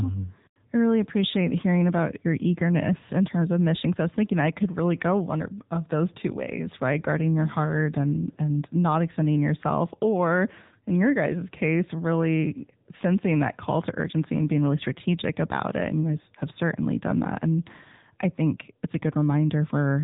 Mm-hmm. I really appreciate hearing about your eagerness in terms of mission. So I was thinking I could really go one of those two ways, right? Guarding your heart and and not extending yourself, or in your guys' case, really sensing that call to urgency and being really strategic about it. And you guys have certainly done that. And I think it's a good reminder for